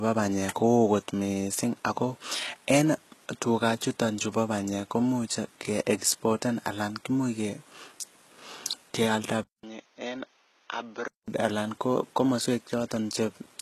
panyek ko wo kot missing', ago en tuga chuton chubo panyek komuch keexpoten anan kealda penyi en abroad alan ko komoswek choton che